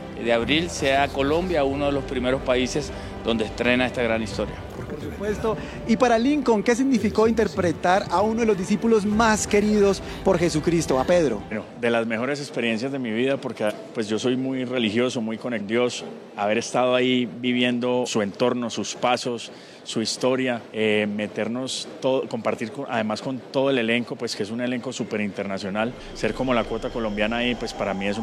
de abril sea Colombia uno de los primeros países donde estrena esta gran historia. Por supuesto. Y para Lincoln, ¿qué significó interpretar a uno de los discípulos más queridos por Jesucristo, a Pedro? Bueno, de las mejores experiencias de mi vida porque pues yo soy muy religioso, muy conectado con Dios, haber estado ahí viviendo su entorno, sus pasos, su historia, eh, meternos, todo, compartir además con todo el elenco, pues que es un elenco súper internacional, ser como la cuota colombiana ahí, pues para mí es un